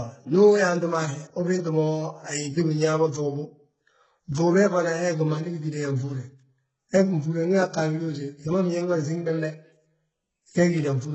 ndu uyaanti mo a he ubiinte ayíŧi binyaa bo ŧuubu, ŧuubi he fana gimandi gitídi gi he nfúrre. Fe nfúrre he ga a liloosi gi ma biñaŋ ma nsíŋ bembe, gee gi hi de nfúrrite.